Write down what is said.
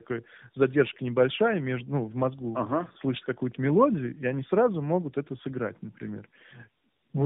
такая задержка небольшая, между, ну, в мозгу ага. слышат какую-то мелодию, и они сразу могут это сыграть, например. Вот